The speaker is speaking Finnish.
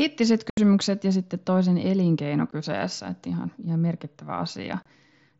ittiset eh, kysymykset ja sitten toisen elinkeino kyseessä, että ihan, ihan merkittävä asia.